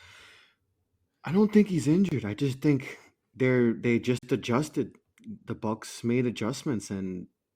I don't think he's injured. I just think they're they just adjusted. The Bucks made adjustments, and